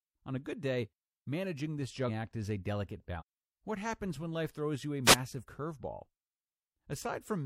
On a good day, managing this juggling act is a delicate What happens when life throws you a massive curveball? Aside from